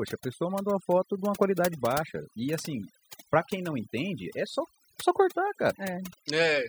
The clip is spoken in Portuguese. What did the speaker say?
Poxa, a pessoa mandou uma foto de uma qualidade baixa. E assim, para quem não entende, é só só cortar, cara. É. é.